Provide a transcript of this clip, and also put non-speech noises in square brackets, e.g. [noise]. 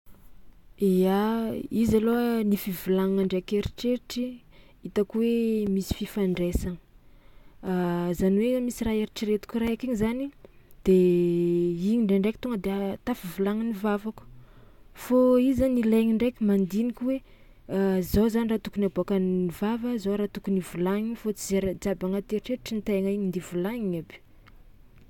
Ia, izy alôha ny fivolagnana ndraiky eritreritry hitako hoe misy fifandraisagny, [hesitation] zany hoe misy raha eritreretiko raiky igny zany de igny ndraindraiky tonga de a- tafivolagnan'ny vavako fô i zany ilaigna ndraiky mandiniky hoe [hesitation] zao zany raha tokony aboakan'ny vava zao raha tokony volagnina fô tsy zay raha jiaby agnaty eritreritrin-tegna igny de volagnina aby.